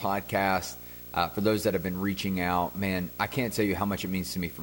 podcast. Uh, for those that have been reaching out, man, I can't tell you how much it means to me from